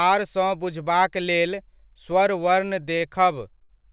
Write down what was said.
विस्तारसँ बुझबाक लेल स्वर वर्ण देखब।